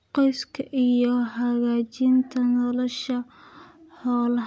qoyska iyo hagaajinta nolosha xoolaha.